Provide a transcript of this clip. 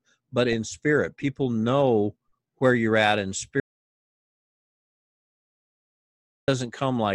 but in spirit. People know where you're at in spirit, doesn't come like